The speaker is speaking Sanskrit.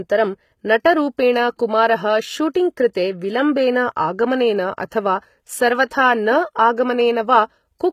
नटरूपेण कुमारः शूटिङ्ग् कृते विलम्बेन आगमनेन अथवा सर्वथा न आगमनेन वा